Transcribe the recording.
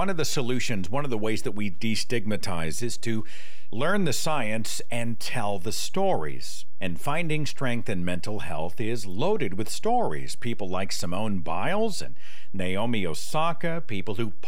of the solutions, one of the ways that we destigmatize is to learn the science and tell the stories. And finding strength in mental health is loaded with stories. People like Simone Biles and Naomi Osaka, people who